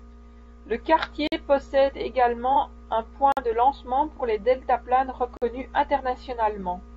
Le quartier possède également un point de lancement pour les deltaplanes reconnu internationalement.